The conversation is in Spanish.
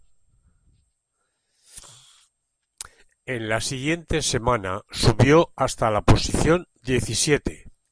En la siguiente semana, subió hasta la posición diecisiete.